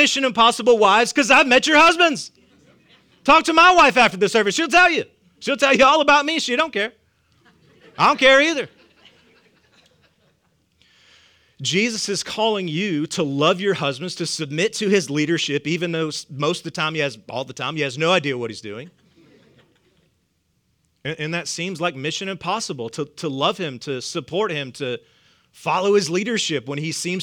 Mission Impossible, wives, because I've met your husbands. Talk to my wife after the service. She'll tell you. She'll tell you all about me. She don't care. I don't care either. Jesus is calling you to love your husbands, to submit to his leadership, even though most of the time he has, all the time, he has no idea what he's doing. And, and that seems like mission impossible to, to love him, to support him, to follow his leadership when he seems